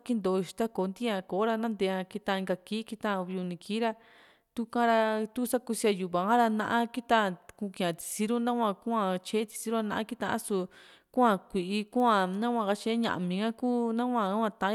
kinto ixta ko ntiiña ko´ra natee a kita inka kii kita uvi uni ra tu´ka ra tu sakusia yu´va ra náa kitaa kukui´n a tisi ru nahua kua tyae tisi ru ra náa a´su kua kui´i kua nahua katye ñámi kuu na´hua taá